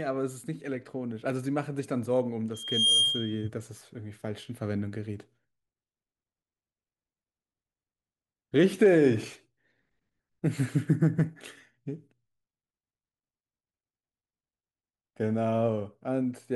aber es ist nicht elektronisch. Also sie machen sich dann Sorgen um das Kind, dass sie, dass es irgendwie falsch in Verwendung gerät. Richtig! Genau. Und